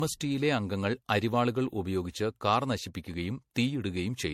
എംഎസ്ടിയിലെ അംഗങ്ങൾ അരിവാളുകൾ ഉപയോഗിച്ച് കാർ നശിപ്പിക്കുകയും തീയിടുകയും ചെയ്തു.